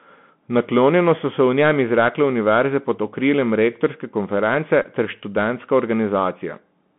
Naklonjeno so se o njem izrekle univerze pod okriljem rektorske konference ter študentska organizacija.